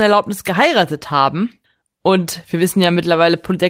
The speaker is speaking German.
Erlaubnis geheiratet haben. Und wir wissen ja mittlerweile, Polydektes